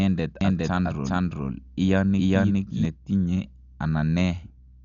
inendet @Chandral_ � iyani kiit netinye anan nee?�